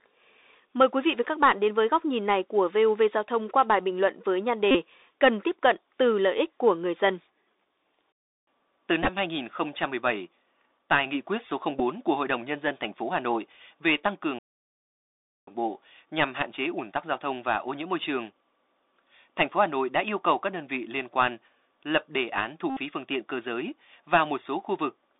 Mời quý vị và các bạn đến với góc nhìn này của VOV Giao thông qua bài bình luận với nhan đề Cần tiếp cận từ lợi ích của người dân. Từ năm 2017, tại nghị quyết số 04 của Hội đồng nhân dân thành phố Hà Nội về tăng cường đường bộ nhằm hạn chế ủn tắc giao thông và ô nhiễm môi trường. Thành phố Hà Nội đã yêu cầu các đơn vị liên quan lập đề án thu phí phương tiện cơ giới vào một số khu vực